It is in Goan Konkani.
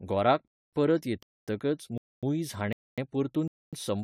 घोराक परत येतकच मुईझ हाणें परतून संप